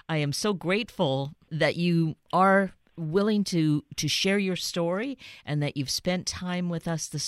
I am so grateful that you are willing to to share your story and that you've spent time with us this